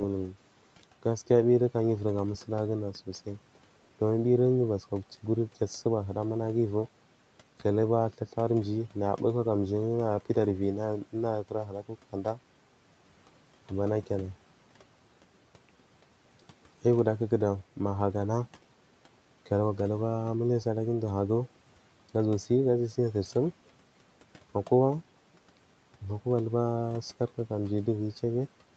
mul mai gaskiya yu uvir ha musudaguda sosai janviyiri yu batuguri gaya asuba huda uviyu ga kiya aruga tatawa ei jiyi na abu k aka juyi apidar viyi du kura gada ko bu kakada abana kenanayi kura kukudam maha guana kiya aruga muliya sallah unur hagu ga suwa si siyar sorzum ga kuba gukuba aluga suka ri ka kadu ceyi be